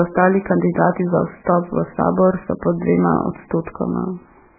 Preostali kandidati za vstop v sabor so pod dvema odstotkoma.